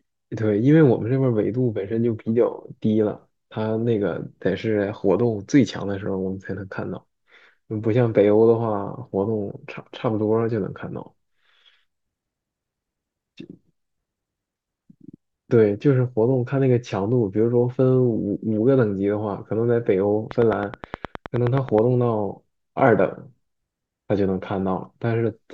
对，因为我们这边儿纬度本身就比较低了，它那个得是活动最强的时候，我们才能看到。嗯不像北欧的话，活动差差不多就能看到。对，就是活动看那个强度，比如说分五五个等级的话，可能在北欧芬兰，可能它活动到二等，它就能看到了。但是